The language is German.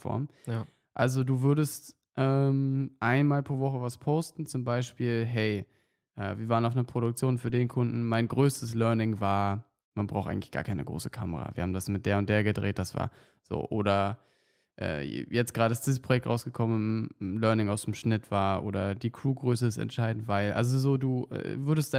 Plattform. Ja. Also du würdest ähm, einmal pro Woche was posten, zum Beispiel, hey, äh, wir waren auf einer Produktion für den Kunden. Mein größtes Learning war, man braucht eigentlich gar keine große Kamera. Wir haben das mit der und der gedreht, das war so. Oder äh, jetzt gerade ist dieses Projekt rausgekommen, Learning aus dem Schnitt war oder die Crewgröße ist entscheidend, weil, also so, du äh, würdest